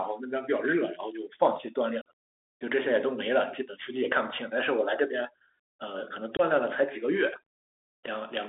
后那边比较热，然后就放弃锻炼了，就这些也都没了，基本腹肌也看不清。但是我来这边，呃，可能锻炼了才几个月，两两